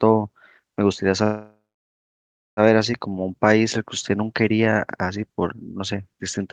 todo, me gustaría saber así como un país al que usted no quería, así por, no sé, distintas